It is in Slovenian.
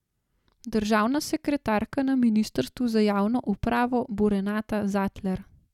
Državna sekretarka na ministrstvu za javno upravo bo Renata Zatler.